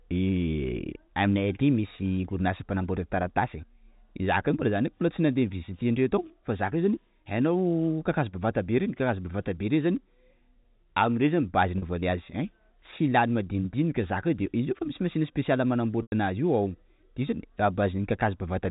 aminay aty misy orinasa mpanamboatra taratasy e! _x000D_ Zaka io, za ndreka mbola tsy nandeha ni-visité andreo fa zaka io zany, hainao kakazo ba vata ve reny? _x000D_ Kakazo be vata be reny zany amireny zany base hanaovany azy; ein! _x000D_ Silihanay madinidinika zaka io; de izy io efa misy machine spéciale manamboatra anazy io ao; de io zany; a base ny kakazo ba vata